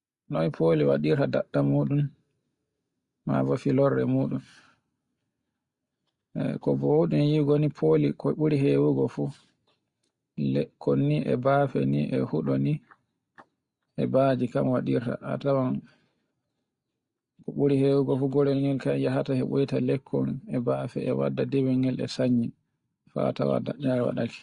Noy foli waɗirte daɗɗa muɗum, mabo filorde muɗum. Ko bowuɗen yigo no foli ko ɓuri hewugo fu lekkol ni e bafi ni, e huɗo ni, e badi kan waɗirta a tawan e ko ɓuri hewugo fu gorenun kan yahata heɓoyta lekkol e bafe e wadda dimel ngel e sanya fa tawa daɗɗawa tawake.